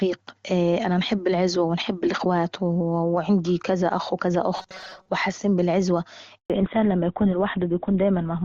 انا نحب العزوة ونحب الاخوات، وعندي كا أخ وكا أخت وحاسين بالعزوة. الانسان لما يكون لوحده بيكون دايما مهموم